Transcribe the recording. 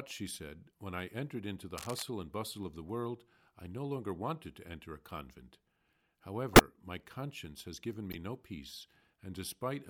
she said, when I entered into the hustle and bustle of the world, I no longer wanted to enter a convent. However, my conscience has given me no peace, and despite